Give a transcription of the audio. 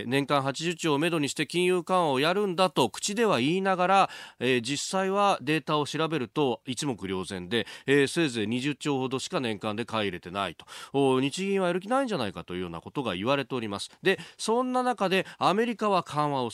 年間80兆をめどにして金融緩和をやるんだと口では言いながら、えー、実際はデータを調べると一目瞭然で、えー、せいぜい20兆ほどしか年間で買い入れてないと日銀はやる気ないんじゃないかというようなことが言われておりますでそんな中でアメリカは緩和を